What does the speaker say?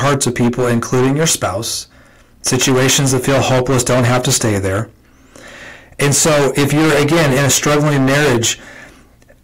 hearts of people, including your spouse. Situations that feel hopeless don't have to stay there. And so, if you're again in a struggling marriage,